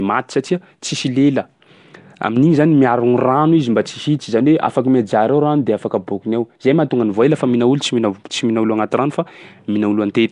maty satsia tsisy lela. Amin'igny zany miaro gny rano izy mba tsisy hiditsy, zany hoe afaky miajaro ao rano de afaky aboakiny ao. Zay mahatonga ny voay lafa mihina olo tsy mihina v- tsy mihina olo agnaty rano fa mihina olo an-tety.